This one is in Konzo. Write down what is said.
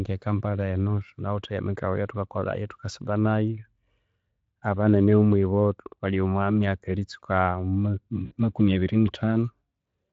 nge Kampala enu thunawitheyo emikaghu eya thukakolha eyathukasiba nayu abanene balhi omwibo balhi omwa myaka eritsuka ma- makumi abiri nithanu